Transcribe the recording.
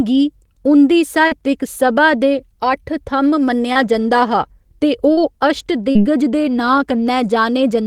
गी उं'दी साहित्यक सभा दे अट्ठ थ'म्म मन्नेआ जंदा हा ते ओह् अश्टदिग्गज दे नांऽ कन्नै जाने